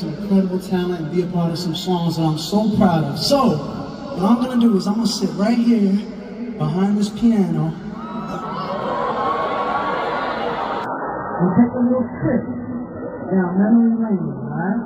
some incredible talent and be a part of some songs that I'm so proud of. So, what I'm gonna do is I'm gonna sit right here behind this piano and take a little trip down memory lane, all